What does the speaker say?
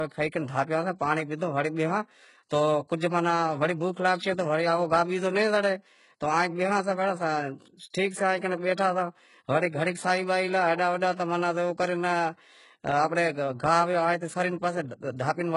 کھائی کھائی دھاپیاساں پانڑی پیدہو وڑے بیہاں تو وڑے بوکھ لاگشے تو وڑے بیزو گاہ نہیں زڑے تو ہائیں بیہاں سے تو ٹھیک سے بیٹھا ساں وڑے گھڑی ساہی باہی لا ایڈاں اوڈاں تاں وڑی آپیں گاہ باہ سری ڈھاپی